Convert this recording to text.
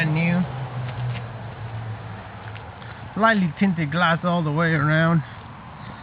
new. Lightly tinted glass all the way around.